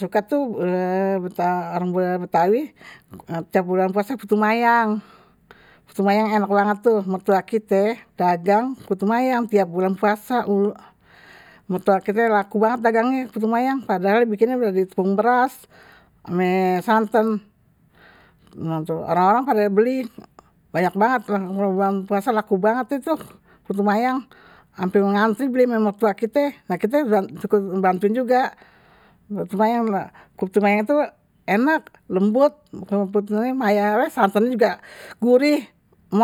suka tu orang budaya betawi setiap bulan puasa putu mayang putu mayang enak banget tuh mertua kite dagang putu mayang setiap bulan puasa mertua kite laku banget dagangnye putu mayang padahal bikinnya udah ditepung beras, meh santan orang-orang pada beli banyak banget, bulan puasa laku banget itu putu mayang hampir antri beli meh mertua kite, nah kite cukup bantuin juga putu mayang putu mayang itu enak, lembut mayang, santan juga gurih,